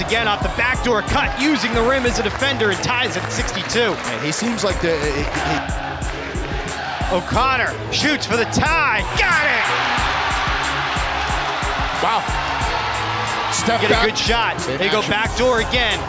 again, off the backdoor cut, using the rim as a defender and ties it at 62. And he seems like the... He, he... O'Connor shoots for the tie. Got it! Wow. Step Get back. a good shot. Same they action. go backdoor again.